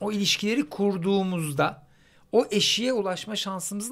o ilişkileri kurduğumuzda o eşiğe ulaşma şansımızın